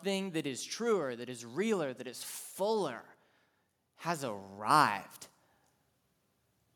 that is truer, that is realer, that is fuller has arrived.